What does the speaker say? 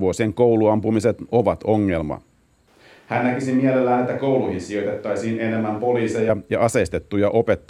vuosien kouluampumiset ovat ongelma. Hän näkisi mielellään, että kouluihin sijoitettaisiin enemmän poliiseja ja aseistettuja opettajia.